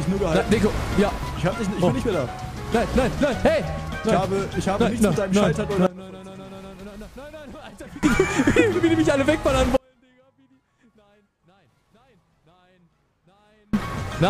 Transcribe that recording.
dich nur gehalten. Na, Deko. Ja. Ich hab dich... Ich bin oh. nicht mehr da nein, nein, nein, hey! Nein, ich habe, ich habe nein, nichts nein, mit deinem nein, oder nein, nein, nein, nein, nein, nein, nein, nein, nein, nein, nein, Alter, wie die, wie die mich alle wegballern